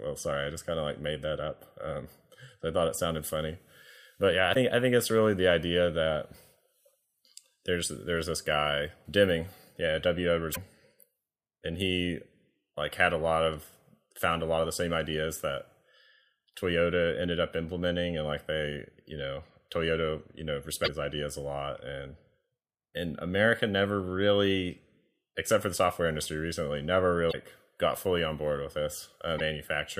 well, sorry, I just kind of like made that up. Um, so I thought it sounded funny but yeah, think I think it's really the idea that there's there's this guy Deming, yeah, W. Edwards and he like had a lot of found a lot of the same ideas that Toyota ended up implementing, and like they, you know, Toyota, you know, respected his ideas a lot, and and America never really, except for the software industry recently, never really like got fully on board with this um, manufacturing